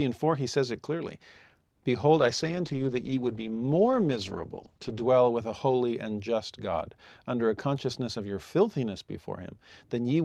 in 4, he says it clearly. Behold, I say unto you that ye would be more miserable to dwell with a holy and just God, under a consciousness of your filthiness before him, than ye